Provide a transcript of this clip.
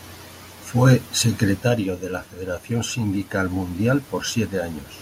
Fue secretario de la Federación Sindical Mundial por siete años.